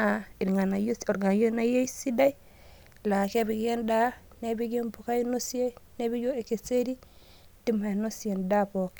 naa irng'anayio naa irng'anayio sii Sii sidai naa kepiki endaa, nepiki sii empuka ainosie idim ainosie endaa pookin